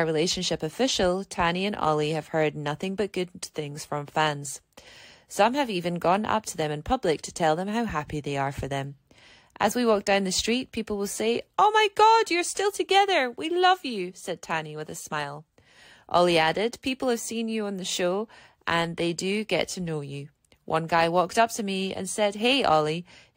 relationship official, Tahnee and Ollie have heard nothing but good things from fans. Some have even gone up to them in public to tell them how happy they are for them. As we walk down the street, people will say, Oh my God, you're still together. We love you, said Tahnee with a smile. Ollie added, People have seen you on the show and they do get to know you. One guy walked up to me and said, Hey, Ollie.